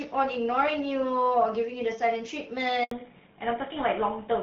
keep on ignoring you or giving you the silent treatment and I'm talking like long term